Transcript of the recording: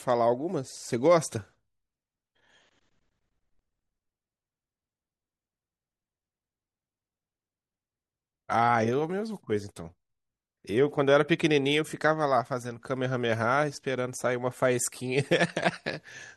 falar algumas? Você gosta? Ah, eu a mesma coisa, então. Eu, quando eu era pequenininho, eu ficava lá fazendo Kamehameha, esperando sair uma faísquinha.